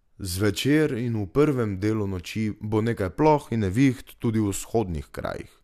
Zvečer in v prvem delu noči bo nekaj ploh in neviht tudi v vzhodnih krajih.